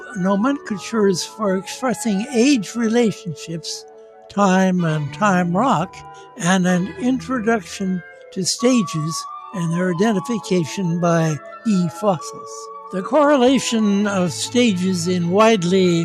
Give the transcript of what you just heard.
nomenclatures for expressing age relationships, time and time rock, and an introduction to stages and their identification by key fossils. The correlation of stages in widely